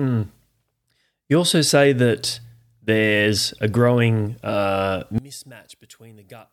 mm. You also say that there's a growing uh, mismatch between the gut